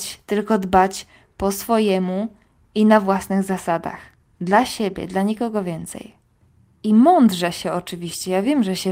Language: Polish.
tylko dbać po swojemu i na własnych zasadach dla siebie, dla nikogo więcej. I mądrze się oczywiście, ja wiem, że się